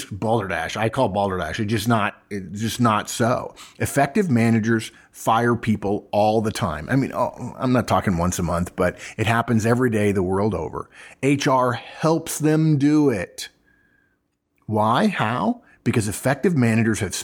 just balderdash. I call balderdash. It's just not, it's just not so. Effective managers fire people all the time. I mean, oh, I'm not talking once a month, but it happens every day the world over. HR helps them do it. Why? How? Because effective managers have